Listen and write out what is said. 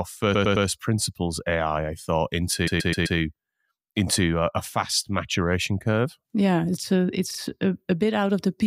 off first principles AI, I thought, into into a, a fast maturation curve. Yeah, it's a it's a, a bit out of the